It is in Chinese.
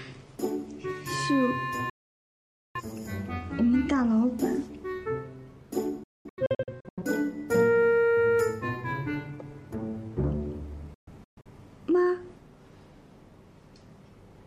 大老板，妈，